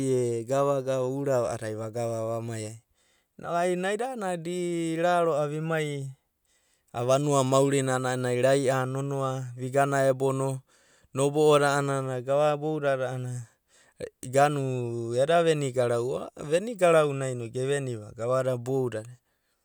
e gavagava urava a'adada ai vagava vamai. Ai naida a'ana da i raro'ava emai vanuana maurinana a'ana ai rai'a nonoa. Vigana ebono, nobo'o na a'ana gava boudadai a'anana eda veni garau. Veni garaunai no geveni ro'ava boudadai